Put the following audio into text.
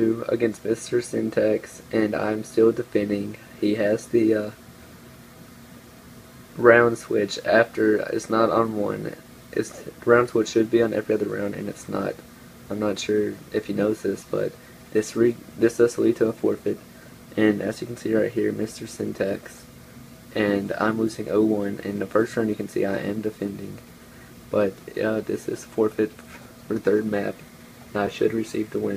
against Mr. Syntax, and I'm still defending. He has the uh, round switch after it's not on one. It's round switch should be on every other round, and it's not. I'm not sure if he knows this, but this re this does lead to a forfeit. And as you can see right here, Mr. Syntax, and I'm losing 0-1. In the first round, you can see I am defending, but uh, this is forfeit for third map. I should receive the win.